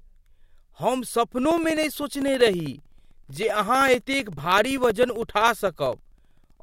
हम सपनोमे नहि सोचने रही जे अहाँ एतेक भारी वजन उठा सकब,